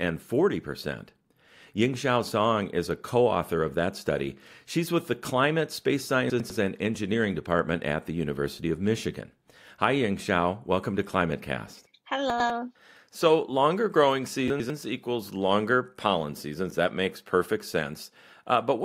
and 40 percent. Ying Xiao Zhang is a co author of that study. She's with the Climate, Space Sciences, and Engineering Department at the University of Michigan. Hi, Ying Xiao. Welcome to ClimateCast. Hello. So, longer growing seasons equals longer pollen seasons. That makes perfect sense. Uh, but what